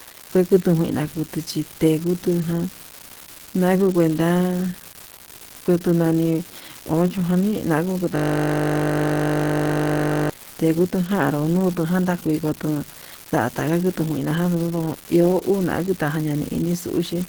kue kutu kuina ndekutu chite'e ndutujan nanguu nguenta, kutuu nani oyo'o tengutu janruu nundu janda kuikutu ndata nunu kuinajan ndundo'o iho kuta ña'a ñani ini nixuxhi